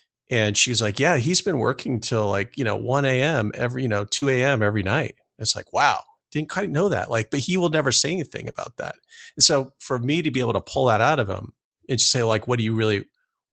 and she's like, yeah, he's been working till like, you know, 1 a.m. every, you know, 2 a.m. every night. It's like, wow, didn't quite know that. Like, but he will never say anything about that. And so for me to be able to pull that out of him and just say, like, what do you really